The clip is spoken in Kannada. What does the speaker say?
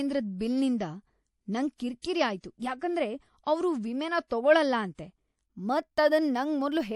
ಕೇಂದ್ರದ್ ಬಿಲ್ ನಿಂದ್ ನಂಗ್ ಕಿರ್ಕಿರಿ ಆಯ್ತು ಯಾಕಂದ್ರೆ ಅವ್ರು ವಿಮೆನ ತಗೋಳಲ್ಲ ಅಂತೆ, ಮತ್ ಅದನ್ ನಂಗ್ ಮೊದ್ಲು